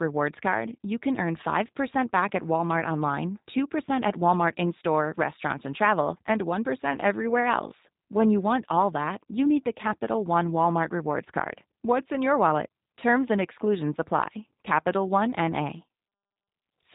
Rewards Card, you can earn 5% back at Walmart online, 2% at Walmart in store, restaurants, and travel, and 1% everywhere else. When you want all that, you need the Capital One Walmart Rewards Card. What's in your wallet? Terms and exclusions apply. Capital One NA.